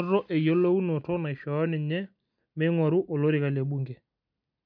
Enoto eyiolounoto naishoo ninye meing'oru olorika le bunge